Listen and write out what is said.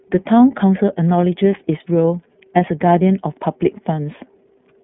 the Town Council acknowledges its role as a guardian of public funds